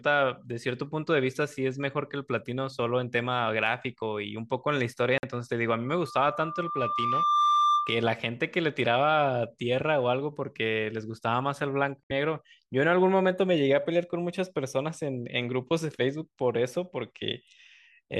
cierta, de cierto punto de vista sí es mejor que el platino solo en tema gráfico y un poco en la historia. Entonces te digo, a mí me gustaba tanto el platino que la gente que le tiraba tierra o algo porque les gustaba más el blanco y negro. Yo en algún momento me llegué a pelear con muchas personas en, en grupos de Facebook por eso, porque